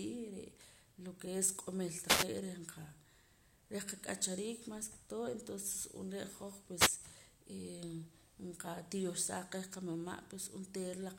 re' lo ke es q'omil taqee' reh nqa reh qak'achariik mas ek todo entonces ru'um re' hoj pues nqaa qatiyoxsaa qeh qamama' pues onteera la